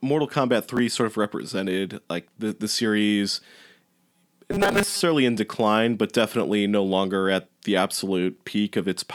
Mortal Kombat 3 sort of represented like the, the series not necessarily in decline, but definitely no longer at the absolute peak of its